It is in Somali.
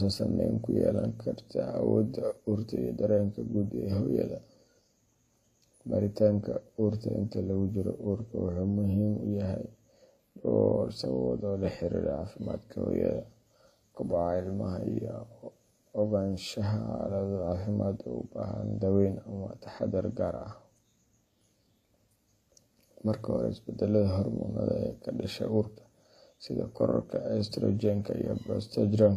saameyn ku yeelan karta awoodda urta iyo dareenka guud ee hooyada. Baaritaanka urta inta lagu jiro uurka wuxuu muhiim u yahay dhowr sababood oo la xiriira caafimaadka hooyada, koboca ilmaha, iyo ogaanshaha xaalado caafimaad oo u baahan daaweyn ama taxadar gaar ah. Marka hore, isbedellada hormoonnada ee ka dhasha uurka sida kororka estrogen-ka iyo progesterone-ka